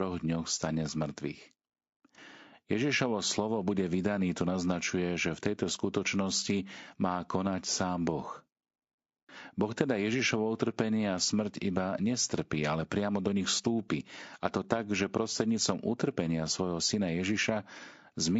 troch dňoch stane z mŕtvych. Ježišovo slovo bude vydaný, to naznačuje, že v tejto skutočnosti má konať sám Boh. Boh teda Ježišovo utrpenie a smrť iba nestrpí, ale priamo do nich vstúpi, a to tak, že prostrednícom utrpenia svojho syna Ježiša zmieri